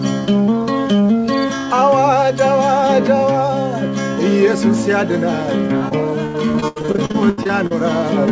ኢየሱስ ያድናል፣ በሕይወት ያኖራል፣